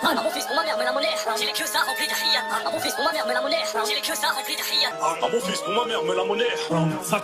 À fils pour ma mère, mais la monnaie J'ai les queues ça rempli d'ahiyat À ah, mon fils pour ma mère, mais la monnaie J'ai les queues ça rempli d'ahiyat À ah, mon fils pour ma mère, mais la monnaie ah, Ça,